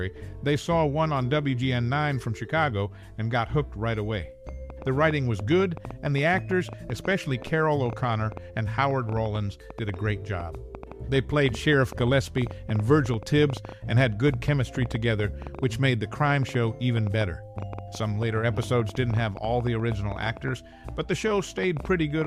they saw one on WGN 9 from Chicago and got hooked right away. The writing was good, and the actors, especially Carroll O'Connor and Howard Rollins, did a great job. They played Sheriff Gillespie and Virgil Tibbs and had good chemistry together, which made the crime show even better. Some later episodes didn't have all the original actors, but the show stayed pretty good